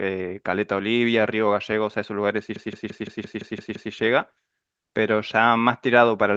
eh, Caleta Olivia, Río Gallegos, a esos lugares sí llega, pero ya más tirado para el